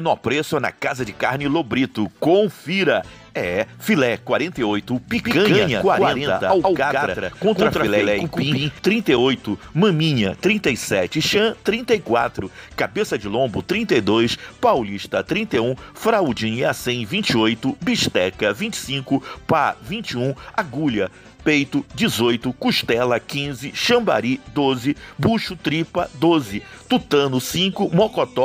preço é na Casa de Carne Lobrito. Confira! É, filé 48, picanha 40, alcatra, contrafilé e cupim 38, maminha 37, chã 34, cabeça de lombo 32, paulista 31, fraldinha 100 28, bisteca 25, pá 21, agulha peito 18, costela 15, chambari 12, bucho tripa 12, tutano 5, mocotó